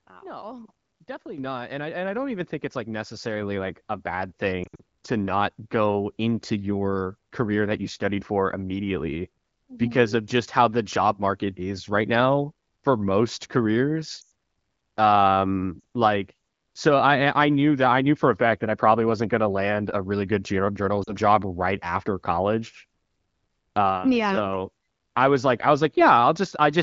No, all. definitely not. And I and I don't even think it's like necessarily like a bad thing to not go into your career that you studied for immediately mm-hmm. because of just how the job market is right now for most careers. Um, like, so I I knew that I knew for a fact that I probably wasn't going to land a really good journalism job right after college. Uh, yeah. So I was like, I was like, yeah, I'll just I just